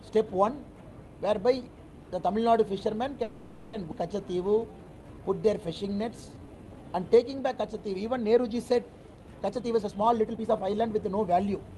step 1 whereby the Tamil Nadu fishermen can Katchatheevu, put their fishing nets and taking back Katchatheevu. Even Nehruji said Katchatheevu is a small little piece of island with no value.